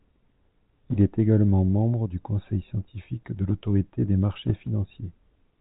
Il est également membre du Conseil scientifique de l'Autorité des marchés financiers.